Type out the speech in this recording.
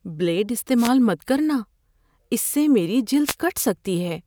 Blade استعمال مت کرنا۔ اس سے میری جلد کٹ سکتی ہے۔